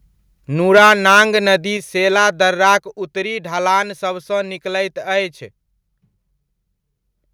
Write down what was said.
नुरानांग नदी सेला दर्राक उत्तरी ढलान सभसँ निकलैत अछि।